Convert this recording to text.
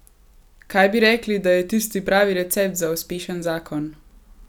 Kaj bi rekli, da je tisti pravi recept za uspešen zakon?